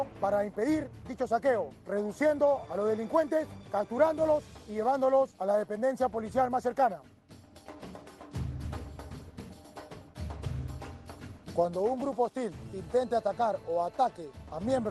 para impedir dicho saqueo, reduciendo a los delincuentes, capturándolos y llevándolos a la dependencia policial más cercana. Cuando un grupo hostil intente atacar o ataque a miembros